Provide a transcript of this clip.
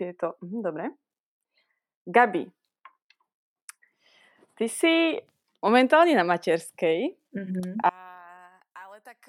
tieto... Hm, dobre. Gabi, ty si momentálne na materskej, mm-hmm. a, ale tak